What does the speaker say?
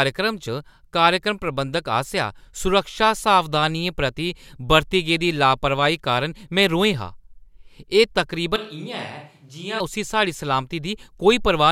कार्यक्रम च कार्यक्रम प्रबंधक आसेआ सुरक्षा सावधानियें प्रति बरती गेदी लापरवाही कारण में रोहें हा। एह् तकरीबन इʼयां ऐ जिʼयां उस्सी साढ़ी सलामती दी कोई परवाह्